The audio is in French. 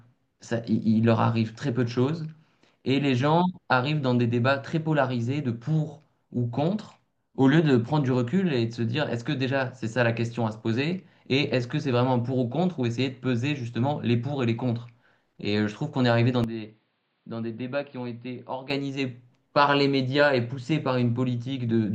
ça, il il leur arrive très peu de choses. Et les gens arrivent dans des débats très polarisés de pour ou contre, au lieu de prendre du recul et de se dire, est-ce que déjà c'est ça la question à se poser, et est-ce que c'est vraiment un pour ou contre, ou essayer de peser justement les pour et les contre. Et euh, je trouve qu'on est arrivé dans des, dans des débats qui ont été organisés par les médias et poussés par une politique de- du